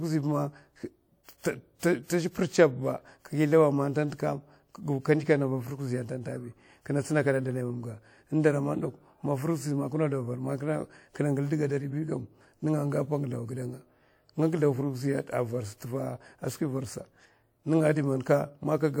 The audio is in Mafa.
a tsina kada a dalai mamga indara man daf man firkuzi sa man king de vara man kina ngilda gada ribi dak ninga a porn sldawa gida nga, nga gi sldaw firkuzi sa a varsa tiva a skwi varsa ninga diman ka man ka